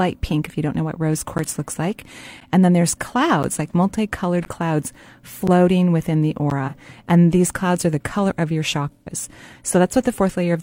light pink, if you don't know what rose quartz looks like. And then there's clouds, like multicolored clouds floating within the aura. And these clouds are the color of your chakras. So that's what the fourth layer of